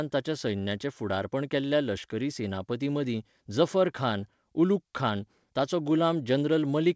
ताच्या सैन्याचें फुडारपण केल्ल्या लश्करी सेनापतीं मदीं जफर खान, उलुघ खान, ताचो गुलाम जनरल मलिक